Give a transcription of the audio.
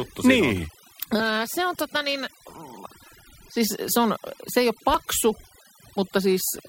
juttu siinä niin. on? Se on tota niin, siis se, on, se ei ole paksu, mutta siis